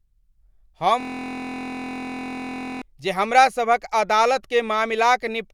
हम जे हमरा सभक अदालतकेँ मामिलाक